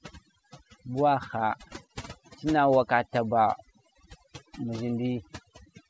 mbu wa kha cinna waka taba muzhinndi